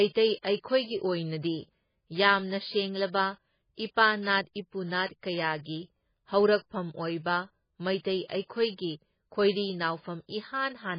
ꯃꯩꯇꯩ ꯑꯩꯈꯣꯏꯒꯤ ꯑꯣꯏꯅꯗꯤ ꯌꯥꯝꯅ ꯁꯦꯡꯂꯕ ꯏꯄꯥꯅꯥꯠ ꯏꯄꯨꯅꯥꯠ ꯀꯌꯥꯒꯤ ꯍꯧꯔꯛꯐꯝ ꯑꯣꯏꯕ ꯃꯩꯇꯩ ꯑꯩꯈꯣꯏꯒꯤ ꯈꯣꯏꯔꯤ ꯅꯥꯎꯐꯝ ꯏꯍꯥꯟ ꯍꯥꯟꯅ